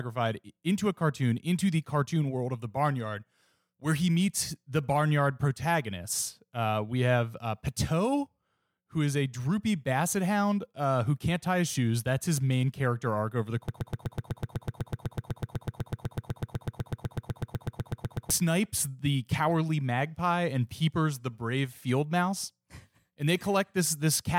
into a cartoon, into the cartoon world of the barnyard, where he meets the barnyard protagonists. Uh, we have uh, Patou, who is a droopy basset hound uh, who can't tie his shoes. That's his main character arc over the course Snipes, the cowardly magpie, and Peepers, the brave field mouse, and they collect this this cat